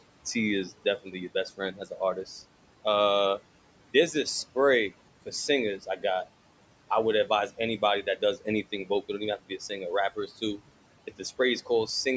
tea is definitely your best friend as an artist. Uh, there's this spray for singers I got. I would advise anybody that does anything vocal, don't even have to be a singer, rappers too. If the spray is called